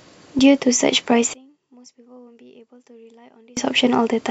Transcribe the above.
due to surge pricing most people won't be able to rely on this option all the